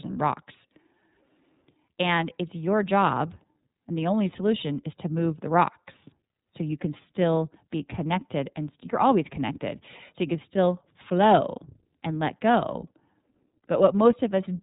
and rocks. And it's your job, and the only solution is to move the rocks so you can still be connected and you you're always connected. So you can still flow and let go. But what most of us